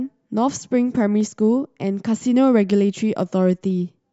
North Spring Primary School and Casino Regulatory Authority